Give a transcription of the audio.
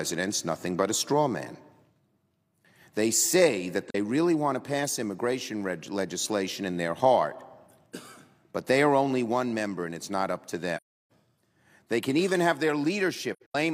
president's nothing but a straw man. They say that they really want to pass immigration legislation in their heart, but they are only one member and it's not up to them. They can even have their leadership blame